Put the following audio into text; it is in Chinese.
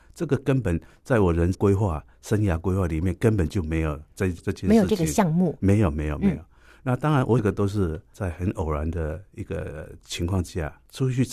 这个根本在我人规划、生涯规划里面根本就没有这这没有这个项目。没有没有没有。那当然，我个都是在很偶然的一个情况之下出去